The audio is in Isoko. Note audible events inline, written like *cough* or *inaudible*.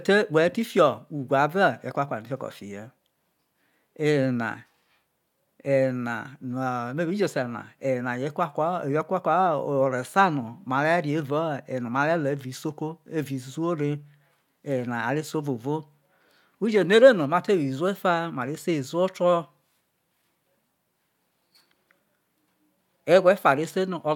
wete we ti fio ugwe aro ekwakwa no ikioko fi ye eye na eye na yo no me bi dhese na yo ekwakwa ore sa no mare re evao mare lo evao isoko evao iziwo re eno are se ovovo uje no ere no ma te wo iziowo ofa mare sai iziowo oto *hesitation* egwo efa a re sai no